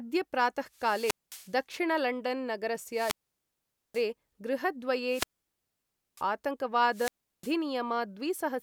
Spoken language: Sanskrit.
अद्य प्रातःकाले दक्षिणलण्डन् नगरस्य गृहद्वये आतङ्कवाद अधिनियम द्विसहस्रं